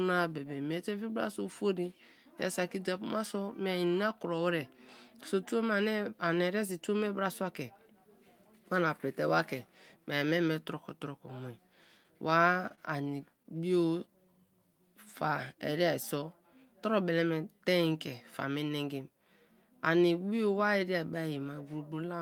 na-a bebe mie te fi bra so ofori, jaa saki diapu ma so mieai ini na kro wer ani eresi two me brasua ke wana prite wa ke mieai me mie troko troko mue; wa ani bio fa ere so, torubele me tein ke fa me mengim, ani bio wa ere ba ai ma gboro gboro la-a